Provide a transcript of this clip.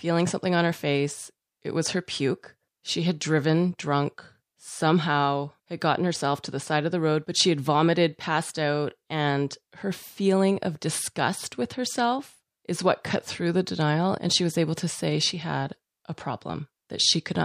feeling something on her face. It was her puke. She had driven drunk somehow had gotten herself to the side of the road, but she had vomited, passed out, and her feeling of disgust with herself is what cut through the denial. And she was able to say she had a problem that she could